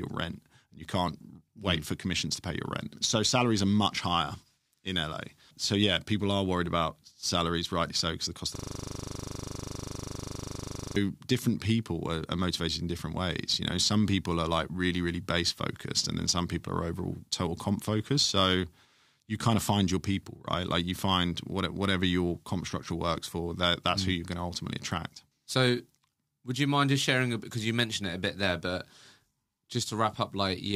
your rent. You can't wait mm. for commissions to pay your rent. So salaries are much higher in LA. So yeah, people are worried about salaries, rightly so, because the cost of know, different people are, are, motivated in different ways. You know, some people are like really, really base focused, and then some people are overall total comp focused. So you kind of find your people, right? Like you find what, whatever your comp structure works for. That, that's mm. who you're going to ultimately attract. So, would you mind just sharing a because you mentioned it a bit there, but just to wrap up, like year